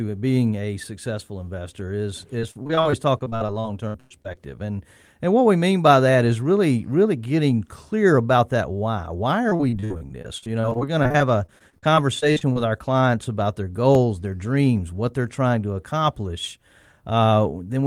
to being a successful investor. Is is we always talk about a long term perspective, and and what we mean by that is really, really getting clear about that why. Why are we doing this? You know, we're going to have a conversation with our clients about their goals, their dreams, what they're trying to accomplish. Uh, then